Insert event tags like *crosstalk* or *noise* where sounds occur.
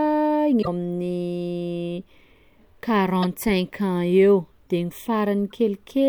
gny amin'ny *hesitation* quarante cinq ans eo, de ny farany kelikely